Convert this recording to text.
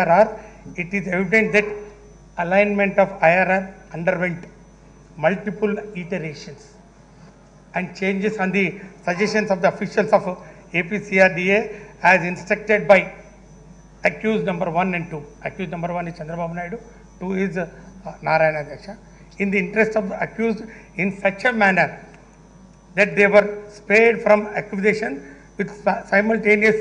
IRR, it is evident that alignment of IRR underwent multiple iterations and changes on the suggestions of the officials of APCRDA as instructed by accused number 1 and 2. Accused number 1 is Chandrababu Naidu, 2 is uh, Narayana Desha. In the interest of the accused in such a manner that they were spared from accusation with simultaneous